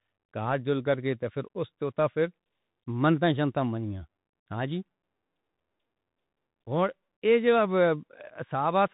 کار جُڑ کر کے تو پھر اُس تو پھر ممتا ہاں جی۔ اور اے جو اب ساباسا